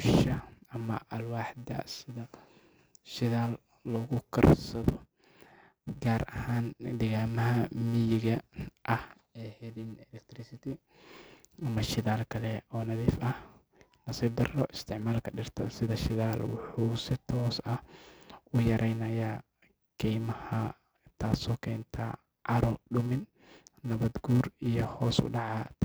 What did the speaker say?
dhuxusha ama alwaaxda sida shidaal lagu karsado, gaar ahaan deegaanada miyiga ah ee aan helin electricity ama shidaal kale oo nadiif ah. Nasiib darro, isticmaalka dhirta sida shidaal wuxuu si toos ah u yaraynayaa kaymaha, taasoo keenta carro-dumin, nabaad-guur, iyo hoos u dhaca